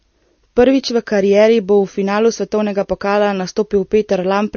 Prvič v karieri bo v finalu svetovnega pokala nastopil Peter Lampret